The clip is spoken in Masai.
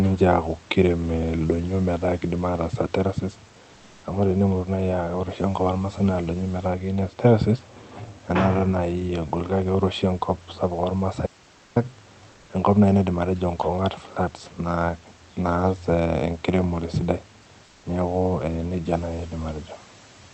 ninche aaku eh kirem ildonyio metaa kidim ataas eh terraces amu tenemutu naaji uh ore oshi enkop ormaasae naa ildonyio metaa keiu nees terraces enaata naai egol kake ore oshi enkop sapuk ormaasae kirrag enkop naai naidim atejo inkong'at flat naa naas enkiremore sidai niaku nejia naai aidim atejo.